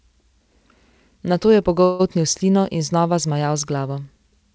Nato je pogoltnil slino in znova zmajal z glavo.